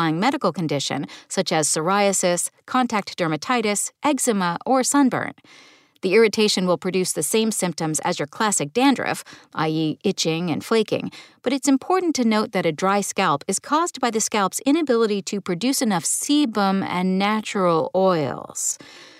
medical condition, such as psoriasis, contact dermatitis, eczema, or sunburn. The irritation will produce the same symptoms as your classic dandruff, i.e., itching and flaking, but it's important to note that a dry scalp is caused by the scalp's inability to produce enough sebum and natural oils.